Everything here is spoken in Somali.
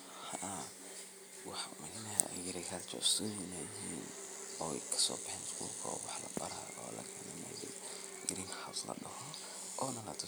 Hawshan beerta soo baxaysa oo sawirka lagu tusayo waa mid muhiimad weyn ugu fadhida bulshada deegaankaaga. Marka